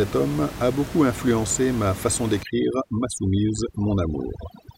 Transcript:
cet homme a beaucoup influencé ma façon d'écrire Ma soumise, mon amour.